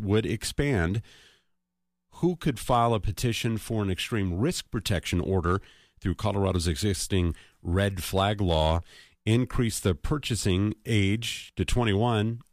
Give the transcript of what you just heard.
would expand who could file a petition for an extreme risk protection order through Colorado's existing red flag law, increase the purchasing age to 21